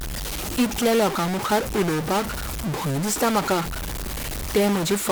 इतल्या लोकां मुखार उलोवपाक भंय दिसता म्हाका. ते म्हजी